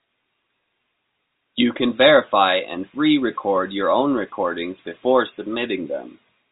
You can verify and re-record your own recordings before submitting them.